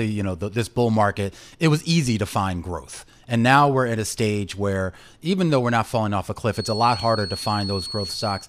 you know, the, this bull market, it was easy to find growth. And now we're at a stage where, even though we're not falling off a cliff, it's a lot harder to find those growth stocks.